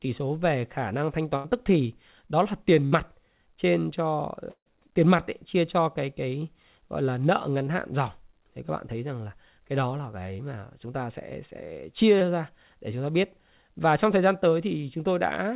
tỷ số về khả năng thanh toán tức thì đó là tiền mặt trên cho ờ, tiền mặt ấy, chia cho cái cái gọi là nợ ngắn hạn dòng thì các bạn thấy rằng là cái đó là cái mà chúng ta sẽ sẽ chia ra để chúng ta biết và trong thời gian tới thì chúng tôi đã